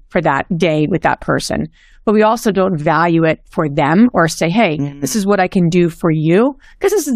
for that day with that person, but we also don't value it for them or say, hey, mm-hmm. this is what I can do for you because this is